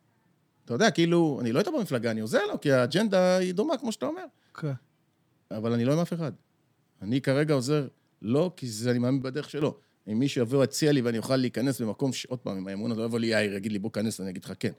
אתה יודע, כאילו, אני לא הייתה במפלגה, אני עוזר לו, כי האג'נדה היא דומה, כמו שאתה אומר. כן. אבל אני לא עם אף אחד. אני כרגע עוזר לו, לא כי זה, אני מאמין בדרך שלו. אם מישהו יבוא ויציע לי ואני אוכל להיכנס במקום, ש... עוד פעם, אם האמון הזה לא יבוא לי יאיר, יגיד לי, בוא, כנס, אני אגיד לך כן.